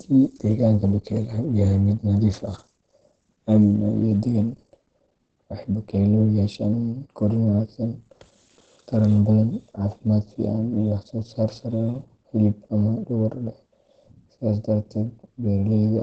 deegaanka bakaylaha uu yahay mid nadiif ah, aamin ah, iyo deggan, waxay bakayluhu yeeshaan korriin wanaagsan, taran badan, caafimaad fiican, iyo wax-soo-saar sare oo hilib ama dhogor leh. Sidaas darteed, beeraleyda